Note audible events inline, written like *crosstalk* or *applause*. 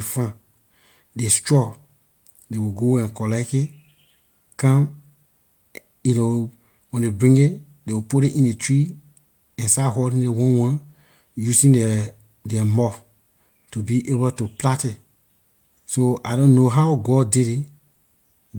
farm, dey strunk they will go and collect it come *hesitation* you know when they bring it they will put it in ley tree and start hurling it one one using their mouth to be able to plait it so I don't know how god did it